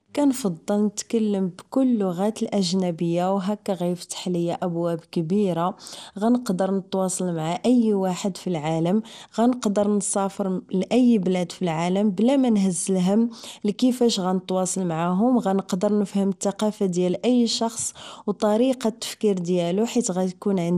كنفضل نتكلم بكل اللغات الاجنبية و هكا غيفتح ليا ابواب كبيرة غنقدر نتواصل مع اي واحد فالعالم غنقدر نسافر لاي بلاد فالعالم بلا مانهز الهم لكيفاش غنتواصل معاهم غنقدر نفهم التقافة ديال اي شخص و طريقة التفكير ديالو حيث غيكون